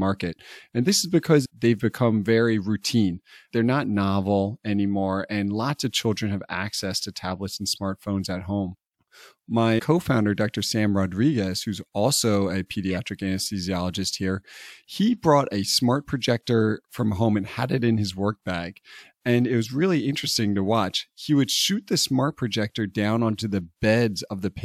market. And this is because they've become very routine. They're not novel anymore, and lots of children have access to tablets and smartphones at home. My co founder, Dr. Sam Rodriguez, who's also a pediatric anesthesiologist here, he brought a smart projector from home and had it in his work bag. And it was really interesting to watch. He would shoot the smart projector down onto the beds of the